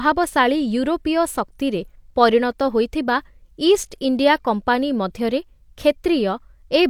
ପ୍ରଭାବଶାଳୀ ୟୁରୋପୀୟ ଶକ୍ତିରେ ପରିଣତ ହୋଇଥିବା ଇଷ୍ଟଇଣ୍ଡିଆ କମ୍ପାନୀ ମଧ୍ୟରେ କ୍ଷେତ୍ରୀୟ